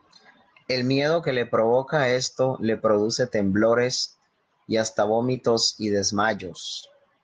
El miedo que le provoca esto le produce temblores y hasta vómitos y desmayos.